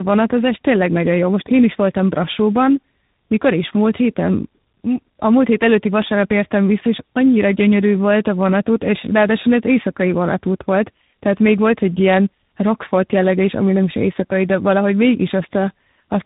vonatozás tényleg nagyon jó. Most én is voltam Brassóban, mikor is múlt héten, a múlt hét előtti vasárnap értem vissza, és annyira gyönyörű volt a vonatút, és ráadásul ez éjszakai vonatút volt, tehát még volt egy ilyen rockfort jellege is, ami nem is éjszakai, de valahogy mégis azt, a, azt